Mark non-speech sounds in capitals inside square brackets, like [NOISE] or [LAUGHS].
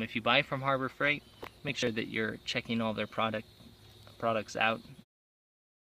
if you buy from Harbor Freight, make sure that you're checking all their product products out, um, [LAUGHS]